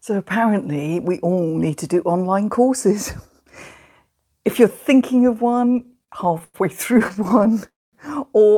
So apparently, we all need to do online courses. if you're thinking of one, halfway through one, or